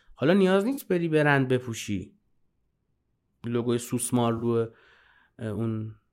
حالا نیاز نیست بری برند بپوشی لوگوی سوسمار رو اون